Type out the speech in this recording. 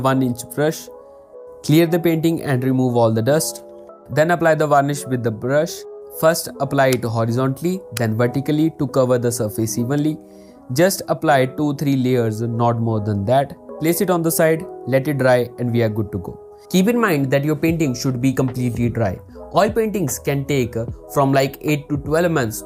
1 inch brush. Clear the painting and remove all the dust. Then apply the varnish with the brush. First apply it horizontally, then vertically to cover the surface evenly. Just apply 2-3 layers, not more than that. Place it on the side, let it dry and we are good to go. Keep in mind that your painting should be completely dry. Oil paintings can take from like 8 to 12 months